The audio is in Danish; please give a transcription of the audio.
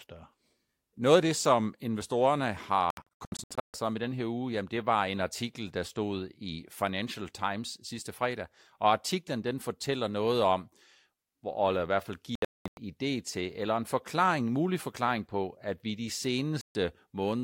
større. Noget af det, som investorerne har koncentreret sig om i den her uge, jamen det var en artikel, der stod i Financial Times sidste fredag. Og artiklen den fortæller noget om, hvor Ola i hvert fald giver en idé til, eller en forklaring, mulig forklaring på, at vi de seneste måneder,